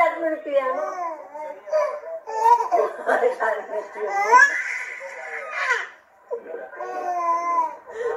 Thank